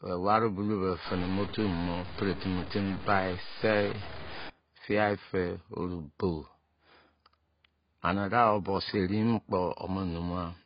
waribul ou be finimi otumu mo deretimi timi bai sei, fiyaị fị, oru̱bou. Ani dia, o bo seri mo kpo womini namu gha.